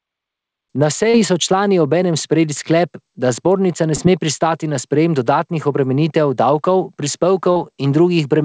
Na seji so člani obenem sprejeli sklep, da zbornica ne sme pristati na sprejem dodatnih obremenitev, davkov, prispevkov in drugih